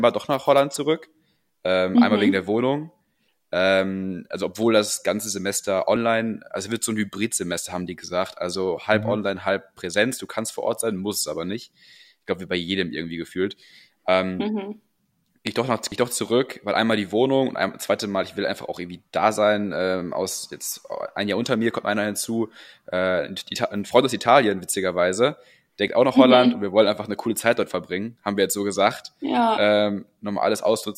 doch nach Holland zurück, ähm, mhm. einmal wegen der Wohnung ähm, also obwohl das ganze Semester online, also wird so ein Hybridsemester, haben die gesagt. Also halb mhm. online, halb Präsenz. Du kannst vor Ort sein, musst es aber nicht. Ich glaube, wie bei jedem irgendwie gefühlt. Ähm, mhm. Ich doch, noch, ich doch zurück, weil einmal die Wohnung und ein zweite Mal, ich will einfach auch irgendwie da sein. Ähm, aus jetzt oh, ein Jahr unter mir kommt einer hinzu, äh, ein Freund aus Italien, witzigerweise der geht auch nach mhm. Holland mhm. und wir wollen einfach eine coole Zeit dort verbringen, haben wir jetzt so gesagt. Ja. Ähm, nochmal alles ausnutzen,